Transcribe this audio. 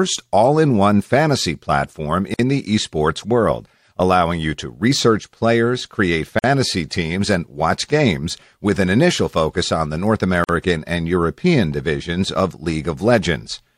all in one fantasy platform in the esports world allowing you to research players, create fantasy teams, and watch games, with an initial focus on the North American and European divisions of League of Legends.